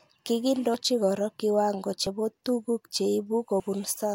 Kikindoji kora kiwango chebo tuguk cheibu kobun sang